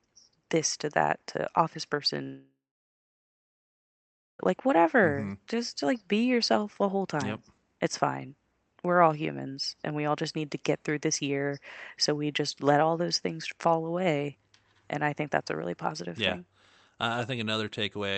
this to that to office person like whatever. Mm-hmm. Just to like be yourself the whole time. Yep. It's fine we're all humans and we all just need to get through this year. So we just let all those things fall away. And I think that's a really positive yeah. thing. I think another takeaway